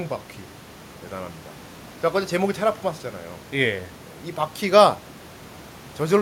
바퀴 대단합니다. 자, 아까 제목이 테라포마스잖아요. 예. 예. 이 바퀴가 저절로